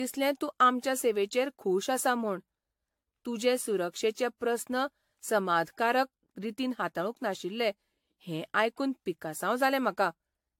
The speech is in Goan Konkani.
दिसलें तूं आमच्या सेवेचेर खूश आसा म्हूण. तुजे सुरक्षेचे प्रस्न समाधकारक रितीन हाताळूंक नाशिल्ले हें आयकून पिकसांव जालें म्हाका.